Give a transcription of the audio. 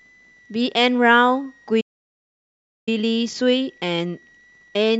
B N Rao Gwee Li Sui and